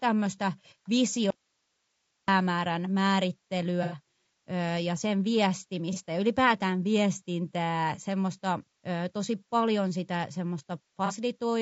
tämmöistä visiota, päämäärän määrittelyä ö, ja sen viestimistä ja ylipäätään viestintää, semmoista ö, tosi paljon sitä semmoista fasilitoivaa